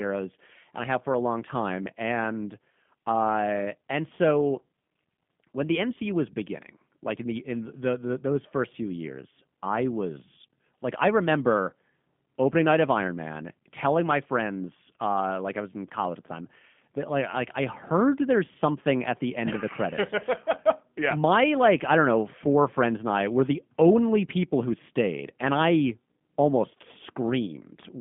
superheroes, and I have for a long time. And uh, and so when the MCU was beginning, like in the in the, the those first few years, I was like I remember opening night of Iron Man, telling my friends, uh, like I was in college at the time, that like like I heard there's something at the end of the credits. yeah. My like I don't know, four friends and I were the only people who stayed, and I almost screamed